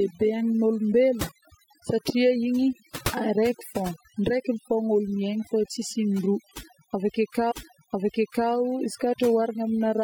ny olombelogno, satria igny araiky fôgna, ndraiky fôgna ny olo miaigny fa tsy in-droa aveke kao izy koa raha ohatra oharigna amin'ny